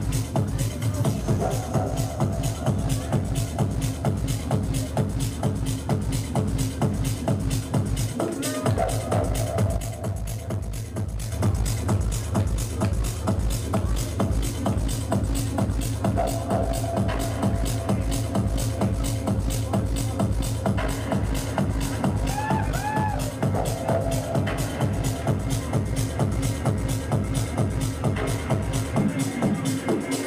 Thank you.